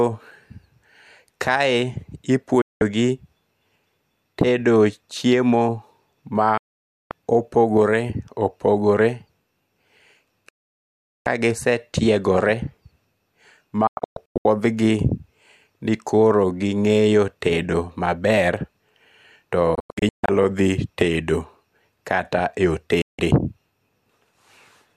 kae ipuonjogi tedo chiemo ma opogore opogore ka gisetiegore ma opuothgi ni koro ginge'yo tedo maber to ginyalo thi tedo kata e otende